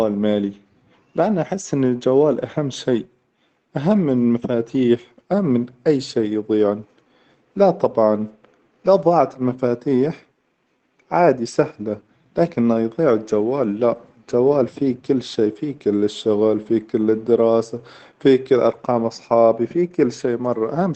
مالي، لأنه أحس إن الجوال أهم شي أهم من المفاتيح، أهم من أي شيء يظيعن، لا طبعا، لا ظاعت المفاتيح عادي سهلة، لكنه يظيع الجوال لا، الجوال فيه كل شي، فيه كل الشغل، فيه كل الدراسة، فيه كل أرجام أصحابي، فيه كل شي مرة أهم